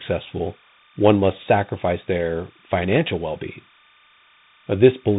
successful, one must sacrifice their financial well being. This belief